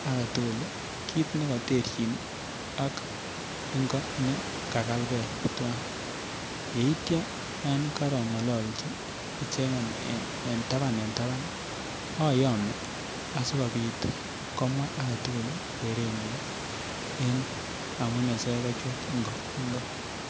age tugul kit ne koterchin ak ingo ne kakelge twan yeityo korongolochi ichegen en taban ayome asikobit komwa age tugul kerenyin en amune asikobit kochwet ingo ingo